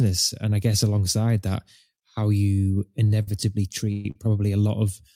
business. And I guess alongside that, how you inevitably treat probably a lot of